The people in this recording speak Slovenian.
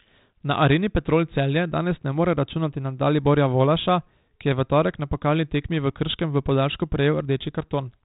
Na Areni Petrol Celje danes ne more računati na Daliborja Volaša, ki je v torek na pokalni tekmi v Krškem v podaljšku prejel rdeči karton.